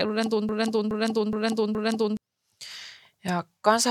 tunteeseen. Ja